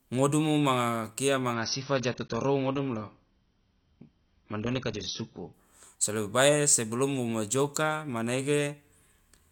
ngodumu ma kia manga sifat ja totorou ngodumu lo mandone la sisupu so lebe bae sebelum wo mojoka manege